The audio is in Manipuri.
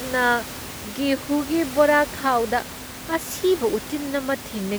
ꯒꯦꯍꯨꯒꯤ ꯕꯣꯔꯥꯈꯥꯎꯗ ꯑꯁꯤꯕ ꯎꯇꯤꯟ ꯑꯃ ꯊꯦꯡꯅꯈꯤ꯫